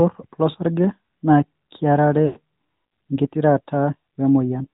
losarge na kiarare ingitirata wemoyian.